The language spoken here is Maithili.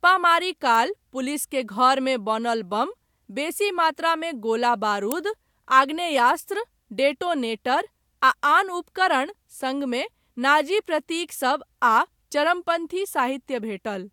छापामारी काल, पुलिसकेँ घरमे बनल बम, बेसी मात्रामे गोला बारूद, आग्नेयास्त्र, डेटोनेटर आ आन उपकरण, सङ्गमे नाजी प्रतीकसब आ चरमपन्थी साहित्य भेटल।